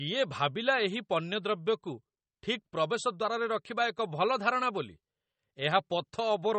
କିଏ ଭାବିଲା ଏହି ପଣ୍ୟଦ୍ରବ୍ୟକୁ ଠିକ୍ ପ୍ରବେଶ ଦ୍ୱାରରେ ରଖିବା ଏକ ଭଲ ଧାରଣା ବୋଲି? ଏହା ପଥ